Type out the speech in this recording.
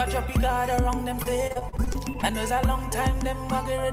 drop your guard around them stay up And there's a long time them waggle it